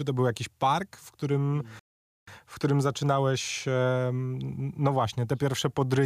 to był jakiś park, w którym, w którym zaczynałeś, no właśnie, te pierwsze